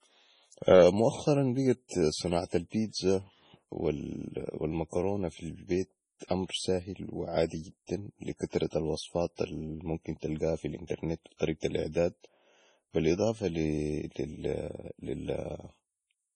موخرا بقيت صناعة البيتزا والمعكرونة في البيت امر ساهل وعادي جدا لكترت الوصفات الممكن تلقاها في الانترنت وطريقة الإعداد بي الاضافة لي